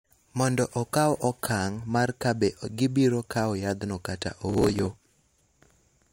mondo okaw okang� mar ka be gibiro kawo yathno kata ooyo.